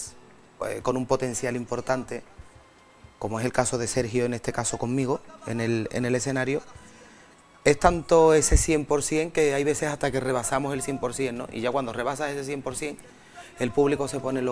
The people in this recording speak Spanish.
eh, con un potencial importante, como es el caso de Sergio en este caso conmigo, en el, en el escenario, es tanto ese 100% que hay veces hasta que rebasamos el 100%, ¿no? Y ya cuando rebasas ese 100%, el público se pone